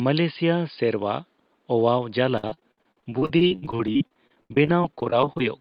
Malaysia ᱥᱮᱨᱣᱟ ᱳᱭᱟᱣ ᱡᱟᱞᱟ ᱵᱩᱫᱤ ᱜᱷᱩᱲᱤ ᱵᱮᱱᱟᱣ ᱠᱚᱨᱟᱣ ᱦᱳᱭᱳᱜ